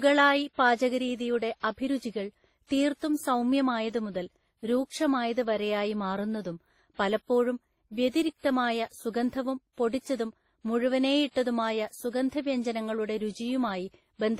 മുഗളായി പാചകരീതിയുടെ അഭിരുചികൾ തീര്‍ത്തും സൗമ്യമായത് മുതൽ രൂക്ഷമായത് വരെയായി മാറുന്നതും പലപ്പോഴും വ്യതിരിക്തമായ സുഗന്ധവും പൊടിച്ചതും മുഴുവനേയിട്ടതുമായ സുഗന്ധവ്യഞ്ജനങ്ങളുടെ രുചിയുമായി